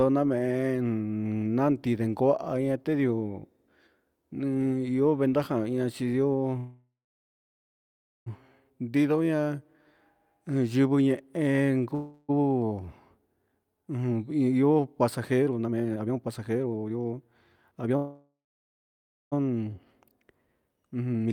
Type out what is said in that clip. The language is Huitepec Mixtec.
na naa mee nandi rencuaha ian te ndioo ndioo ventaja ian chi ndioo ndiso ian na yivɨ ñehen guu ujun io pasajero ne mee avión pasajero ndioo avión